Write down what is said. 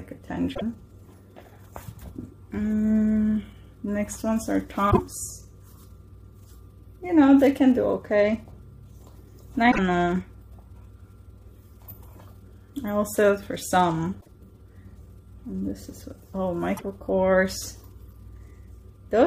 a tangerine. Um, next ones are Toms. You know, they can do okay. Nine don't know. I will sell it for some. And this is, what, oh, Michael Kors. Those